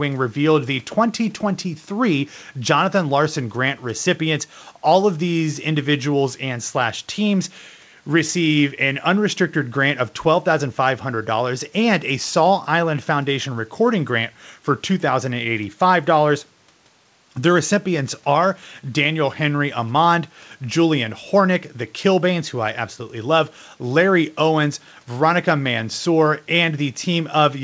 Wing revealed the 2023 Jonathan Larson Grant recipients. All of these individuals and slash teams receive an unrestricted grant of $12,500 and a Saw Island Foundation recording grant for $2,085. The recipients are Daniel Henry Amond, Julian Hornick, the Kilbanes, who I absolutely love, Larry Owens, Veronica Mansour, and the team of